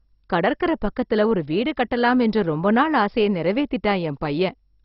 கடற்கரை பக்கத்துல ஒரு வீடு கட்டலாம் என்ற ரொம்ப நாள் ஆசையா நிறைவேத்திட்டான், என் பையன்